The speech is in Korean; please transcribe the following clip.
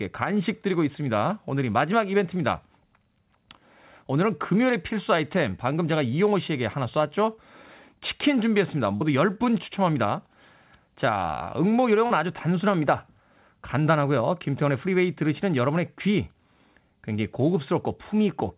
간식 드리고 있습니다. 오늘이 마지막 이벤트입니다. 오늘은 금요일의 필수 아이템. 방금 제가 이용호 씨에게 하나 쐈죠? 치킨 준비했습니다. 모두 10분 추첨합니다. 자, 응모 요령은 아주 단순합니다. 간단하고요. 김태원의 프리웨이 들으시는 여러분의 귀. 굉장히 고급스럽고 품위 있고